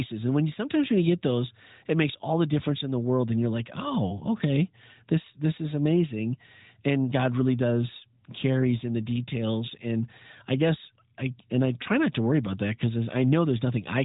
pieces. And when you sometimes when you get those, it makes all the difference in the world. And you're like, oh, okay, this this is amazing, and God really does carries in the details. And I guess I and I try not to worry about that because I know there's nothing I